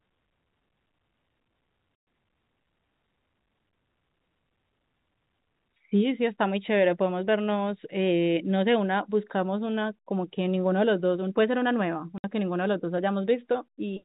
Sí, sí, está muy chévere. Podemos vernos, eh, no sé, una, buscamos una como que ninguno de los dos, un- puede ser una nueva, una que ninguno de los dos hayamos visto y,